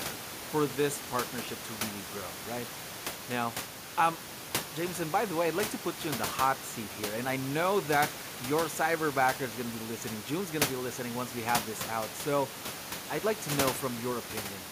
for this partnership to really grow, right? Now, um, Jameson, by the way, I'd like to put you in the hot seat here. And I know that your cyberbacker is going to be listening. June's going to be listening once we have this out. So I'd like to know from your opinion